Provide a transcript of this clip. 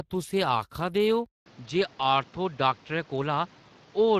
तुस एह् आखा दे ओ जे ऑर्थो डाक्टरै कोला होर